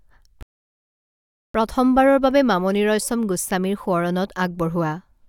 প্ৰথমবাৰৰ বাবে মামণি ৰয়ছম গোস্বামীৰ সোঁৱৰণত আগবঢ়োৱা